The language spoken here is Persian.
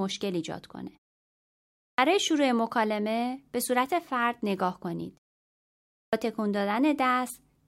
مشکل ایجاد کنه. برای شروع مکالمه به صورت فرد نگاه کنید. با تکون دادن دست